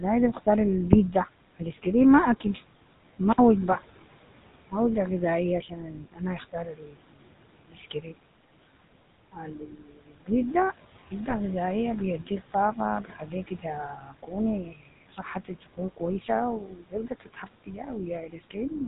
ده بختار البيتزا، الاسكريم ما اكل، ما وجبة، ما وجبة غذائية عشان انا اختار السكريم، البيتزا وجبة غذائية بيديك طاقة، بخليكي تكوني صحتك تكون كويسة و تقدر تتحركي جاي و جاي الاسكريم